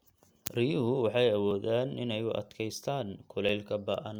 Riyuhu waxay awoodaan inay u adkeystaan ??kulaylka ba'an.